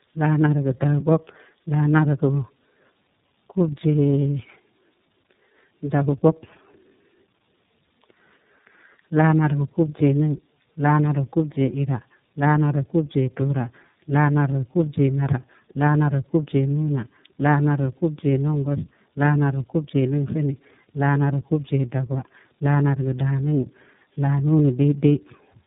la naara gue kup jai dagwa guup la naara gue kup jai nong la naara gue kup jai ii ra la naara gue kup jai tuura la naara gue kup jai nuuna la naara gue kap lai nuungus la naara gue kup jai neng sii nii la naara kup jai daagwa la nakira kap da neng la nuunu dai dai.